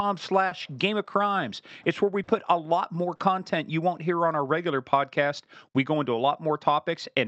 slash game of crimes. It's where we put a lot more content you won't hear on our regular podcast. We go into a lot more topics, and